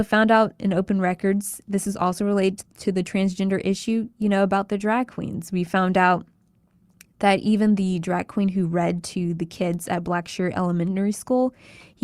found out in open records, this is also related to the transgender issue, you know, about the drag queens. We found out that even the drag queen who read to the kids at Blackshear Elementary School, he